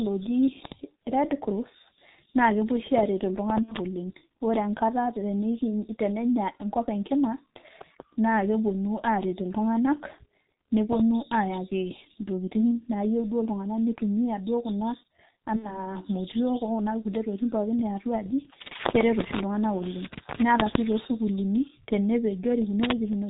loji red cross naa kepuo oshi aret iltunganak oleng. Ore enkata tenenya iltunganak enkima naa kepuonu aret iltunganak neponu ayaki iltunganak intokitin duoo nayieu nitumia kuna motiook okuna tokitin pookin eatua aji keret oshi iltungank oleng. Naa ata oshi toosukuulini tenepejoki iwuejitin